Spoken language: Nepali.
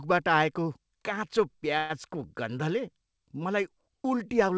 मुखबाट आएको काँचो प्याजको गन्धले मलाई उल्टी